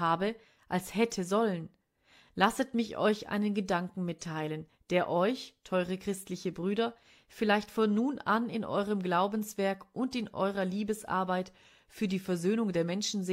habe, als hätte sollen. Lasset mich euch einen Gedanken mitteilen, der euch, teure christliche Brüder, vielleicht von nun an in eurem Glaubenswerk und in eurer Liebesarbeit für die Versöhnung der Menschenseelen